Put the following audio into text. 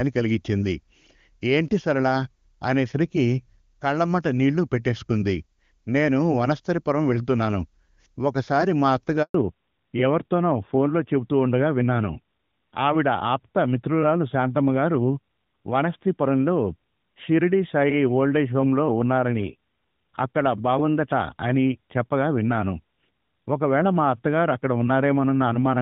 కలిగించింది ఏంటి సరళ అనేసరికి కళ్ళమ్మట నీళ్లు పెట్టేసుకుంది నేను వనస్థరిపురం వెళ్తున్నాను ఒకసారి మా అత్తగారు ఎవరితోనో ఫోన్లో చెబుతూ ఉండగా విన్నాను ఆవిడ ఆప్త మిత్రురాలు శాంతమ్మ గారు వనస్థిపురంలో షిరిడి సాయి ఓల్డేజ్ హోంలో ఉన్నారని అక్కడ బాగుందట అని చెప్పగా విన్నాను ఒకవేళ మా అత్తగారు అక్కడ ఉన్నారేమోనన్న అనుమానంగా